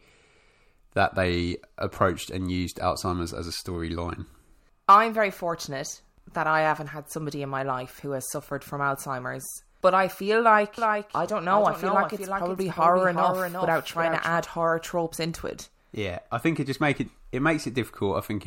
that they approached and used Alzheimer's as a storyline. I'm very fortunate that I haven't had somebody in my life who has suffered from Alzheimer's, but I feel like I don't know. I feel like it's probably horror enough without trying to add horror tropes into it. Yeah, I think it just make it it makes it difficult. I think